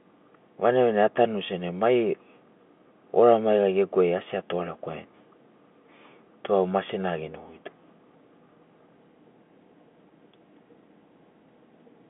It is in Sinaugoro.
vanagi vanagi atanuni sena mai ora maiga gegu ai asi gatugarekwaiani tu au mase na agenogoito